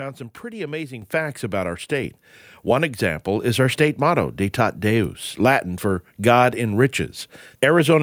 found some pretty amazing facts about our state. One example is our state motto, Ditat Deus, Latin for God enriches. Arizona's